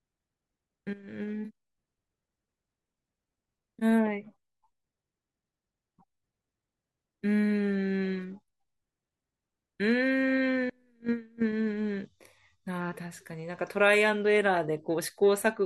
うん。はい。うん。うん。うん。うんああ確かになんかトライアンドエラーでこう試行錯